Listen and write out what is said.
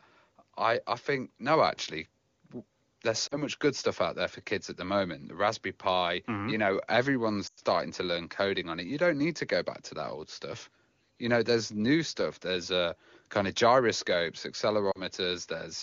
I I think no, actually, there's so much good stuff out there for kids at the moment. The Raspberry Pi, mm-hmm. you know, everyone's starting to learn coding on it. You don't need to go back to that old stuff. You know, there's new stuff. There's uh, kind of gyroscopes, accelerometers. There's